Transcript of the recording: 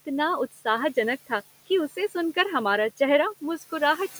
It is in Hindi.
इतना उत्साहजनक था कि उसे सुन कर हमारा चेहरा मुस्कराहट